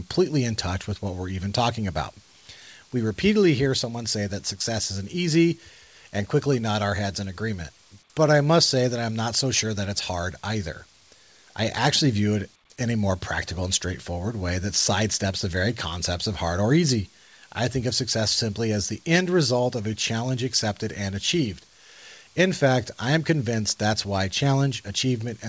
completely in touch with what we're even talking about. We repeatedly hear someone say that success is an easy and quickly nod our heads in agreement. But I must say that I'm not so sure that it's hard either. I actually view it in a more practical and straightforward way that sidesteps the very concepts of hard or easy. I think of success simply as the end result of a challenge accepted and achieved. In fact, I am convinced that's why challenge, achievement, and